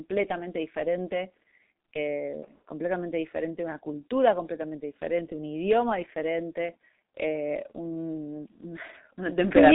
completamente diferente, eh, completamente diferente, una cultura completamente diferente, un idioma diferente, eh, un,